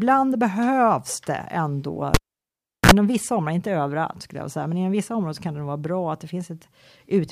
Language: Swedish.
ibland behövs det ändå inom vissa områden, inte överallt skulle jag säga, men inom vissa områden kan det nog vara bra att det finns ett